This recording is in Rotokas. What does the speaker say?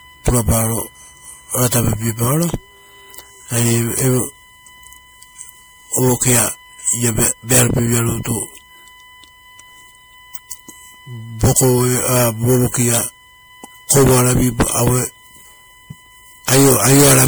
pura paoro ora tapepie paoro, ari ovokia- ovokia ia vearo pie vira rutu vovoki a kovoa ravii aue aio aravi